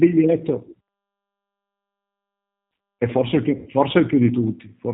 biglietto, e forse il più, forse il più di tutti, forse